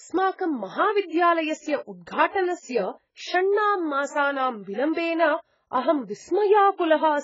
अस्माकं महाविद्यालयस्य उद्घाटनस्य षण्णां मासानां विलम्बेन अहं विस्मयाकुलः